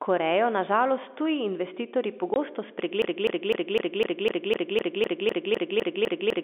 Korejo na žalost tuji investitorji pogosto spregledajo,